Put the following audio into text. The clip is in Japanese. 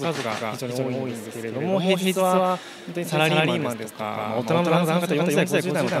家族が非常に多いんですけれども平日は本当にサラリーマンですとか、まあ、大人の男性の方40代50代